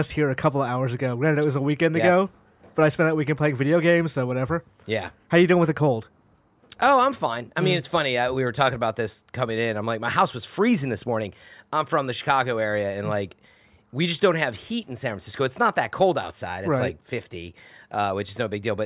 here a couple hours ago. Granted, it was a weekend yeah. ago, but I spent that weekend playing video games, so whatever. Yeah. How you doing with the cold? Oh, I'm fine. I mean, mm. it's funny. I, uh, we were talking about this coming in. I'm like, my house was freezing this morning. I'm from the Chicago area, and mm. like, we just don't have heat in San Francisco. It's not that cold outside. It's Right. like 50, uh, which is no big deal. But